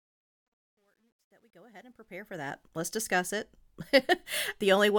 feel like it's important that we go ahead and prepare for that. Let's discuss it. the only